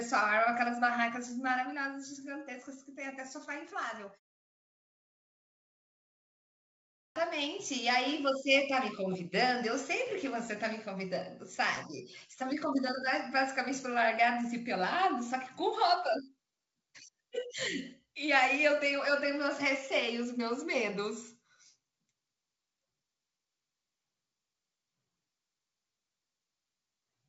pessoal arma aquelas barracas maravilhosas, gigantescas, que tem até sofá inflável. Exatamente. E aí você está me convidando, eu sempre que você está me convidando, sabe? Você está me convidando ba- basicamente para largados e pelados, só que com roupa. E aí eu tenho, eu tenho meus receios, meus medos.